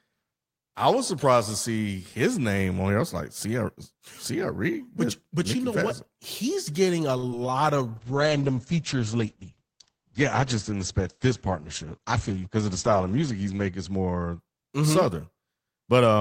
I was surprised to see his name on here. I was like, see, see, read. But but you know Fassett. what? He's getting a lot of random features lately. Yeah, I just didn't expect this partnership. I feel you because of the style of music he's making it's more mm-hmm. southern. But